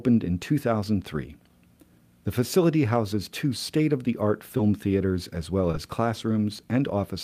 opened in 2003. The facility houses two state of the art film theaters, as well as classrooms and offices